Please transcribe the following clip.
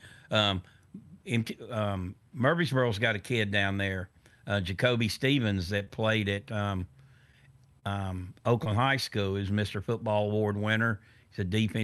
Um, um, Murfreesboro's got a kid down there, uh, Jacoby Stevens, that played at um, um, Oakland High School, He's Mr. Football Award winner. He's a defensive